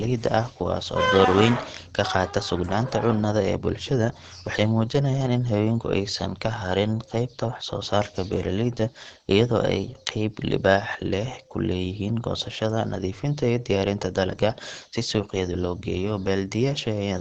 ah kuwaas oo door weyn ka qaata sugnaanta cunnada ee bulshada waxay muujinayaan in haweenku aysan ka hadhin qaybta wax soo saarka beeraleyda iyadoo ay qayb libaax leh ku leeyihiin goosashada, nadiifinta iyo diyaarinta dalagga si suuqyada loo geeyo baaldiyaasha yaanyada